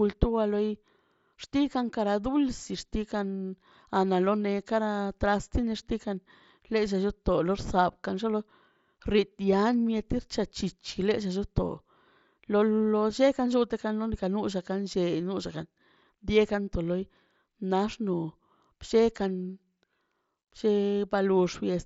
kultur ḻoi xtika kra duls xtikan analone kara trast xtikan lell to lo xzabka dolo xignian mieti xchichi ḻe tob lo- lo llekan lluute kan non ka nun lla kan llee nullga tie kan loi nax no bshekan lle palox fiesta